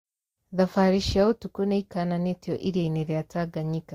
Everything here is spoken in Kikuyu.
Thabarĩ cia ũtukũ nĩikananĩtio iria-inĩ rĩa Tanganyika